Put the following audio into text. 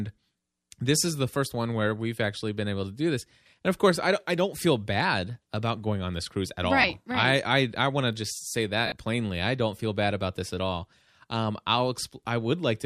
this is the first one where we've actually been able to do this. And of course, I don't, I don't feel bad about going on this cruise at all. Right, right. I I, I want to just say that plainly. I don't feel bad about this at all. Um, I'll expl- I would like to